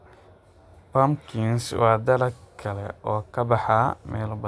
Pumpkins waa dalag kale oo ka baxa meelo